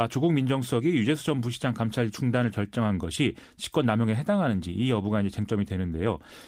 아, 조국 민정수석이 유재수 전 부시장 감찰 중단을 결정한 것이 직권 남용에 해당하는지 이 여부가 이제 쟁점이 되는데요.